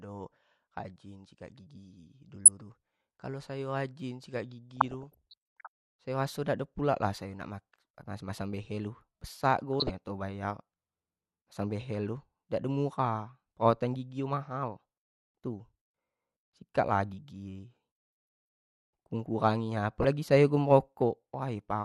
rajin gosok gigi, dulu tu kalo sayo ajin gosok gigi tu sayo raso dak ado pula nak pasang-pasang behl tu, besak jugo ternyato bayar tu dak ado murah ternyato perawatn gigi tu mahal, sikat lah gigi mengurangi nya apo lagi sayo ngerokok wai parah